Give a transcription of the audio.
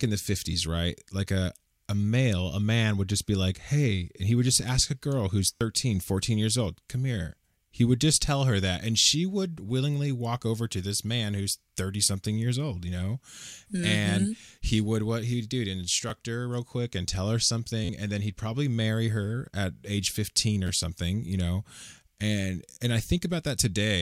in the 50s, right? Like a a male, a man would just be like, hey, and he would just ask a girl who's 13, 14 years old, come here. He would just tell her that, and she would willingly walk over to this man who's thirty something years old, you know, mm-hmm. and he would what he would do, to instruct her real quick and tell her something, and then he'd probably marry her at age fifteen or something, you know, and and I think about that today,